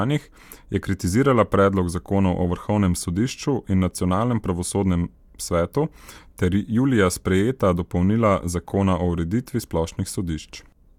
je kritizirala predlog zakonov o vrhovnem sodišču in nacionalnem pravosodnem svetu ter julija sprejeta dopolnila zakona o ureditvi splošnih sodišč.